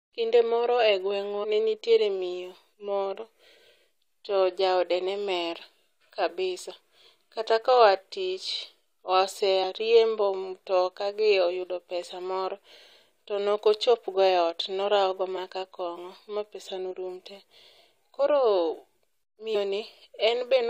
Kinde moro e gweng'wa ne nitiere miyo moro to jaode ne mer kabisa kata koa tich osea riembo mtokagi oyudo pesa moro to nokochopgo e ot, norawogo mana ka kong'o ma pesano rum te. Koro miyoni en be